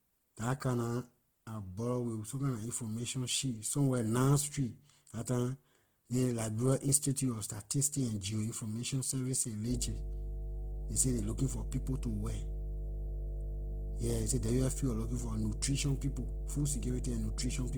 Dah how come nah I buhlor with some kinda information sheet some where nine street dah time near liberia institute of statistics and geo- information services- lisgis, they say ley looking for people to work, yeah ley say wfp wor looking for nutritional people food security and nutrition